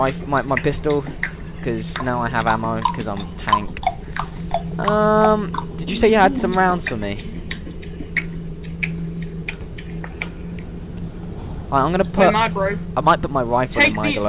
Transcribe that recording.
rifle, my my pistol, because now I have ammo because I'm tank. Um, did you say you had some rounds for me? I'm gonna put. Hey, my bro. I might put my rifle Take in my these